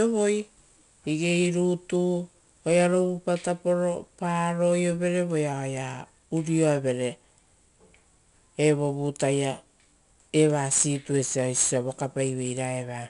aioiovoi, igei rutu, oearovupa taporo paroiovere voeao oea urioavere evo vutaia eva situasia oisi osia evo vokapaiveira eva.